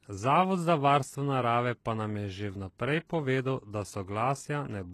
Zavod za varstvo narave pa nam je že vnaprej povedal, da soglasja ne